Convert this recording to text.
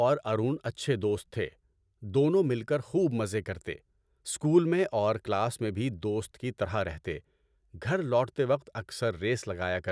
اور ارون اچھے دوست تھے، دونوں مل کر خوب مزے کرتے، اسکول میں اور کلاس میں بھی دوست کی طرح رہتے، گھر لوٹتے وقت اکثر ریس لگایا